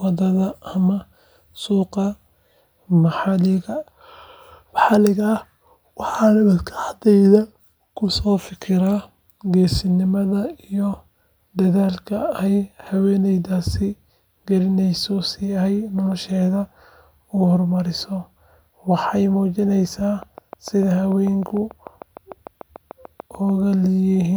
waddada ama suuqyada maxalliga ah, waxaan maskaxdayda ku fikiraa geesinimada iyo dadaalka ay haweeneydaasi gelinayso si ay nolosheeda u horumariso. Waxay muujinaysaa sida haweenku ugaalinayaan